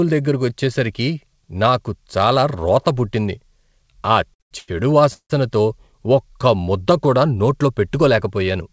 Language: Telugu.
దగ్గరకొచ్చేసరికే, నాకు చాలా రోతపుట్టింది. ఆ చెడు వాసనతో ఒక్క ముద్ద కూడా నోట్లో పెట్టుకోలేకపోయాను.